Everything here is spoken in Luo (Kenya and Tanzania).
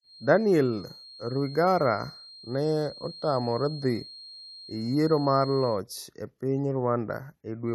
Diane Rwigara ne otamore dhi e yiero mar loch e piny Rwanda e dwe